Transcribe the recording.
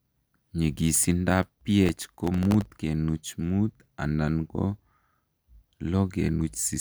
Nyigiisindap pH ko 5.5- 6.8.